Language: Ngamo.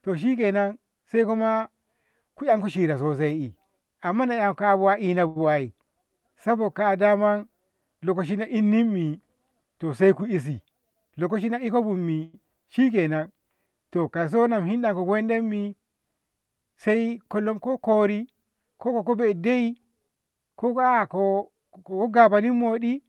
to shikenan saiko ma ku 'yanko hira sosai amma na eh kaabu a inabu ai saboka daman lokashi inimmi to saiku izi, lokashi ikobummi shikenan toko soma hinɗa kogonnmmi saiko lamko kori ko koeh de'i ko aa ko gaboni modi